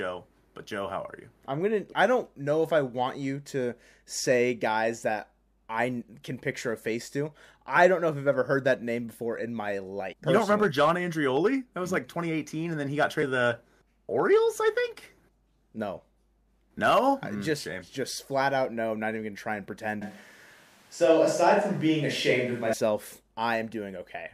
Joe, but Joe, how are you? I'm going to, I don't know if I want you to say guys that I can picture a face to. I don't know if I've ever heard that name before in my life. Personally. You don't remember John Andreoli? That was like 2018, and then he got traded to the Orioles, I think. No, no, I hmm, just just flat out no. I'm not even gonna try and pretend. So aside from being ashamed of myself, I am doing okay.